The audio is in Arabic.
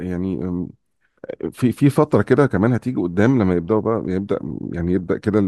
يعني في في فترة كده كمان هتيجي قدام لما يبدأوا بقى يبدأ يعني يبدأ كده ال-